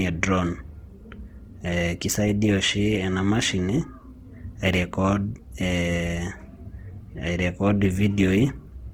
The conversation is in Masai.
e drawn. Kisaidia oshi ena mashini, ai record ividioi,